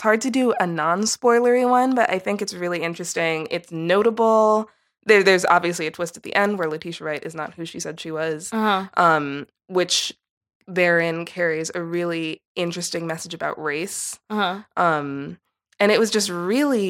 hard to do a non spoilery one, but I think it's really interesting. It's notable. There, there's obviously a twist at the end where Letitia Wright is not who she said she was, uh-huh. um, which therein carries a really interesting message about race. Uh-huh. Um, and it was just really,